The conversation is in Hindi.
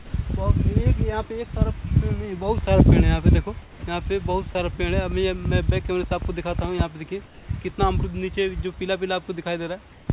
बहुत एक यहाँ पे एक सारा पेड़ नहीं बहुत सारा पेड़ है यहाँ पे देखो यहाँ पे बहुत सारा पेड़ है अभी मैं बैक कैमरे से आपको दिखाता हूँ यहाँ पे देखिए कितना अमरूद नीचे जो पीला पीला आपको दिखाई दे रहा है